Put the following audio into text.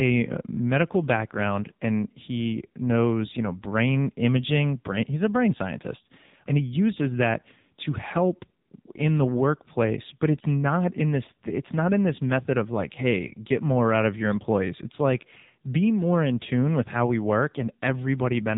a uh, medical background and he knows, you know, brain imaging, brain he's a brain scientist. And he uses that to help in the workplace, but it's not in this it's not in this method of like, hey, get more out of your employees. It's like be more in tune with how we work and everybody